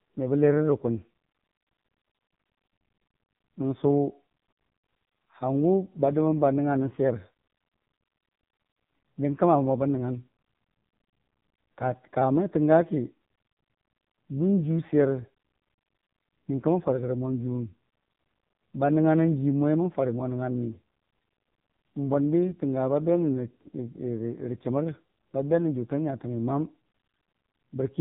mebə lerərə kʊn. N'sʊ, hangʊ ab dəməm nba nəngnga nən swer jii n'kəma bə mmo bən nəngngai. Kamənə təngaki bən juu swer nyəngkə mən farə gərə mo n'juuwiin, ba nəngnganən jiiwu mən farə mo a nəngnga nəni. N'bwabi, tənga ba benən rə rəchəmər ba benən rə jʊta nyatangngi mwam bərki